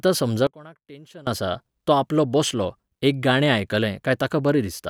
आतां समजा कोणाक टॅन्शन आसा, तो आपलो बसलो, एक गाणें आयकलें काय ताका बरें दिसता.